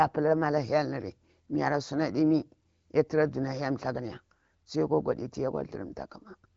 yapala mah ala hyel niri. mihara suna ɗimi tira duna hylthlakun ya tsu yakwe gwadita tsu. yaku thuramta kumah.